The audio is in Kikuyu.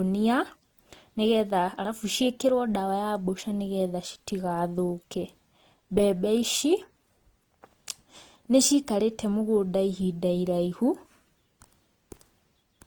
makonia, nĩgetha, arabu ciĩkĩrwo ndawa ya mboca nĩgetha citigathũke, mbembe ici, nĩcikarĩte mũgũnda ihinda iraihu,